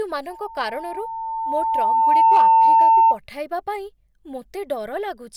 କାରଣରୁ ମୋ ଆଫ୍ରିକାକୁ ଟ୍ରକ୍‌ଗୁଡ଼ିକୁ ପଠାଇବା ପାଇଁ ମୋତେ ଡର ଲାଗୁଛି।